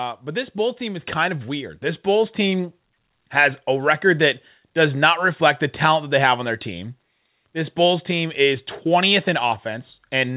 but this Bulls team is kind of weird. This Bulls team has a record that does not reflect the talent that they have on their team. This Bulls team is 20th in offense and